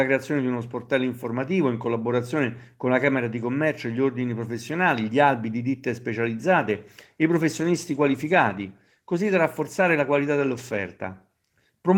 creazione di uno sportello informativo in collaborazione con la Camera di Commercio, e gli ordini professionali, gli albi di ditte specializzate e i professionisti qualificati, così da rafforzare la qualità dell'offerta.